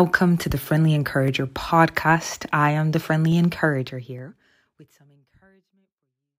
welcome to the Friendly Encourager podcast. I am the Friendly Encourager here with some encouragement for you